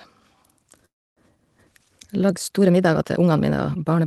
Lage store middager til ungene mine og barnebarna